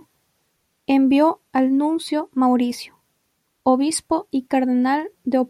envió al nuncio Mauricio, obispo y cardenal de